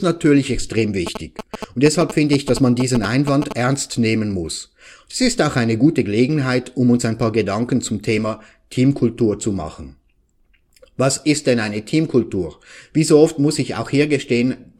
natürlich extrem wichtig. Und deshalb finde ich, dass man diesen Einwand ernst nehmen muss. Es ist auch eine gute Gelegenheit, um uns ein paar Gedanken zum Thema Teamkultur zu machen. Was ist denn eine Teamkultur? Wie so oft muss ich auch hier gestehen,